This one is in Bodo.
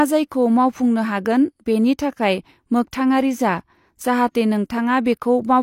जायखौ मावफुंनो हागोन बेनि थाखाय मोख्थांआरि जा, जाहते नोंथाङा बेखौ